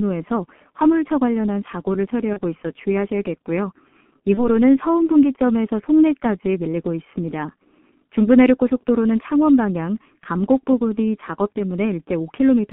진입로에서 화물차 관련한 사고를 처리하고 있어 주의하셔야겠고요. 이후로는 서운 분기점에서 송내까지 밀리고 있습니다. 중부내륙고속도로는 창원 방향 감곡 부근이 작업 때문에 일대 5km